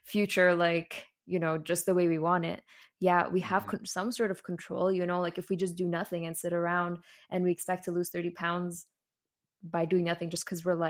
future like you know just the way we want it yeah we have mm-hmm. con- some sort of control you know like if we just do nothing and sit around and we expect to lose 30 pounds by doing nothing just because we're